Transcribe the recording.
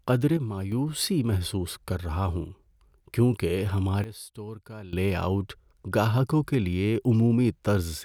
قدرے مایوسی محسوس کر رہا ہوں کیونکہ ہمارے اسٹور کا لے آؤٹ گاہکوں کے لیے عمومی طرز